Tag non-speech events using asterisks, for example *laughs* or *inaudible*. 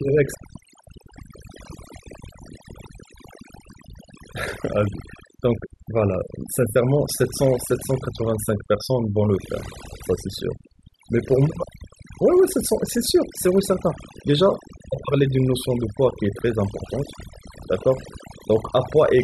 T-Rex, *laughs* vas-y. Donc voilà, sincèrement, sept cents, sept cent quatre-vingt-cinq personnes vont le faire, ça c'est sûr. Mais pour Oui, oui, c'est sûr, c'est sûr c'est certain. Déjà, on parlait d'une notion de poids qui est très importante, d'accord? Donc, à poids